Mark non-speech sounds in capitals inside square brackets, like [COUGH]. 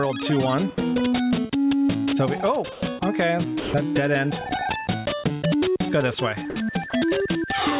World 2-1. So we- oh! Okay, that dead end. Let's go this way. [GASPS]